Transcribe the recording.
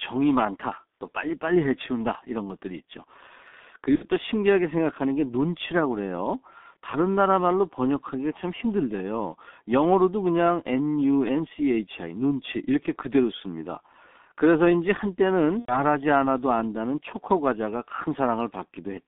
정이 많다 또 빨리빨리 해치운다 이런 것들이 있죠 그리고 또 신기하게 생각하는 게 눈치라고 그래요 다른 나라 말로 번역하기가 참 힘들대요 영어로도 그냥 N-U-N-C-H-I 눈치 이렇게 그대로 씁니다 그래서인지 한때는 말하지 않아도 안다는 초코 과자가 큰 사랑을 받기도